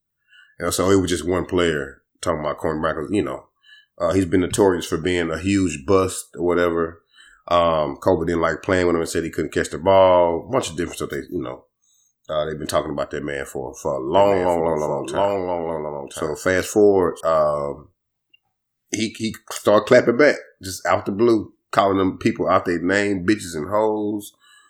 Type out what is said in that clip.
And so it was just one player talking about Kwame Brown. You know, uh, he's been notorious for being a huge bust or whatever. Um, Kobe didn't like playing with him and said he couldn't catch the ball. A bunch of different stuff. They, you know, uh, they've been talking about that man for for a long, long, long, long, long time. So fast forward. Um, he he started clapping back just out the blue, calling them people out their name, bitches and hoes.